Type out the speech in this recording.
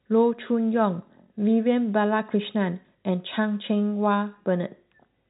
Loo Choon Yong Vivian Balakrishnan and Chan Cheng Wah Bernard